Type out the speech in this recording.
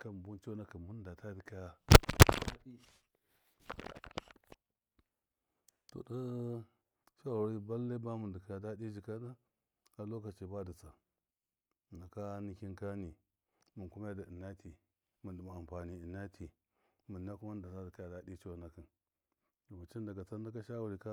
mɨn buwɨn cɔnakṫn mɨndata dɨka ya tɔ dɔ shawar wari lallai bami dɨ kɔya dadɨ jika na har lɔkaci badɨ tsam naka nikin kani, mɨn kuma yarda ɨna tii mɨn ɗɨna ampani ɨnati mɨn naya kuma mɨndata dikaya daɗɨ cɔnakṫn damacɨn daga tsan naka shawari